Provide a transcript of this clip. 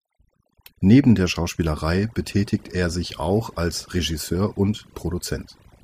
Neben der Schauspielerei betätigt er sich auch als Regisseur und Produzent.